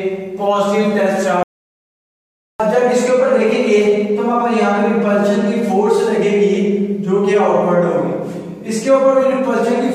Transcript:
positive test charge जब इसके ऊपर लिखेंगे तो हम पर यहाँ पे पल्सन की फोर्स लगेगी जो कि आउटवर्ड होगी इसके ऊपर भी रिपल्शन की